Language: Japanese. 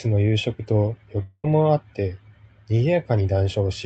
スの夕食と、余もあって、賑やかに談笑